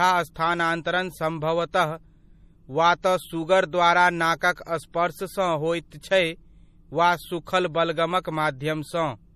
स्थानांतरण सम्भवतः वा तऽ सुगर द्वारा नाकक स्पर्श सँ होइत छै वा सूखल बलगमक माध्यम सँ।